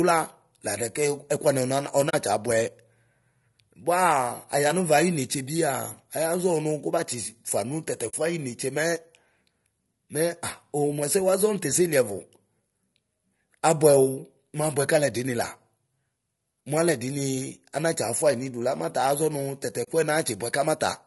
la, la gakeo ɛkuani ɔnana ɔnatsiabʋɛ. Buaa ayanuva ayinetse biaa ayaʒɔwu nu kubatsiʒ fua nu tatɛ kuɛ ayinetse mɛ. Mɛ & uumuɛsɛ wuaʒɔ nutɛsɛliɛvʋ. Abʋo mabʋɛ kalɛdini la. Maalɛdinii ana tsaafuayi nidu la, mataaʒɔ nu tatɛfuɛ naatsi bʋɛ kamata.